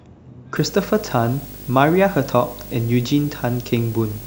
Christopher Tan Maria Hertogh and Eugene Tan Kheng Boon